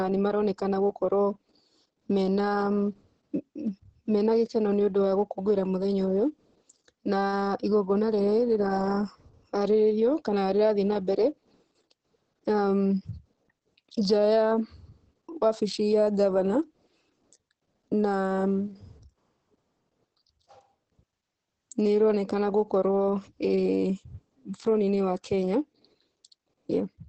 nĩ maronekana gũkorwo mena gĩkeno nĩ ũndũ wa gũkũngũĩra mũthenya ũyũ. Na igongona rĩrĩ rĩraharĩrĩrio kana rĩrathiĩ na mbere nja ya wabiici ya ngabana na nĩ ĩronekana gũkorwo ĩ bũrũri-inĩ wa Kenya.